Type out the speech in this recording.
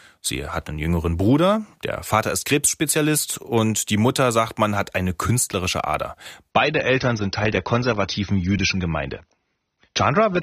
Sie hat einen jüngeren Bruder, der Vater ist Krebsspezialist und die Mutter sagt, man hat eine künstlerische Ader. Beide Eltern sind Teil der konservativen jüdischen Gemeinde. Chandra wird